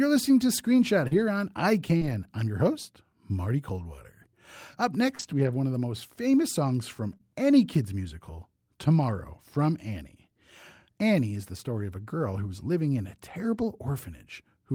You're listening to Screenshot here on ICAN. I'm your host, Marty Coldwater. Up next, we have one of the most famous songs from any kids' musical, Tomorrow, from Annie. Annie is the story of a girl who is living in a terrible orphanage who